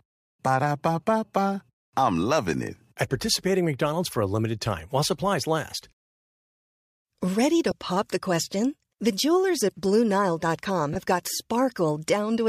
Ba da ba ba ba. I'm loving it at participating McDonald's for a limited time while supplies last. Ready to pop the question? The jewelers at BlueNile.com have got sparkle down to